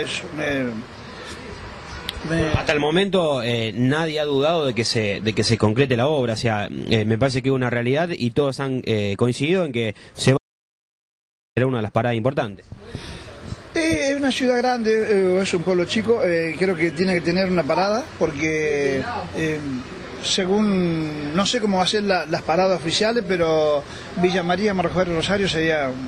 eso. Hasta el momento eh, nadie ha dudado de que se de que se concrete la obra, o sea, eh, me parece que es una realidad y todos han eh, coincidido en que se va será una de las paradas importantes. Es una ciudad grande, es un pueblo chico, creo que tiene que tener una parada porque según, no sé cómo va a ser las paradas oficiales, pero Villa María, Marrojar y Rosario sería